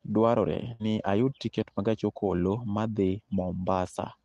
2Zepa dwarore ni ayud tiket ma gach okoloma dhi mombasa